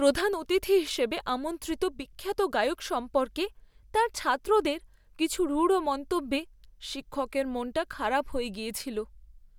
প্রধান অতিথি হিসেবে আমন্ত্রিত বিখ্যাত গায়ক সম্পর্কে তাঁর ছাত্রদের কিছু রূঢ় মন্তব্যে শিক্ষকের মনটা খারাপ হয়ে গিয়েছিল।